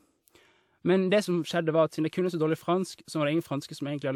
Men det som skjedde, var at siden jeg kunne så dårlig fransk, så var det ingen franske som egentlig hadde